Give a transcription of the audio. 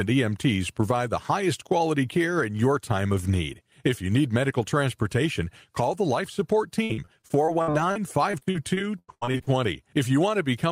and EMTs provide the highest quality care in your time of need. If you need medical transportation, call the Life Support Team 419 522 2020. If you want to become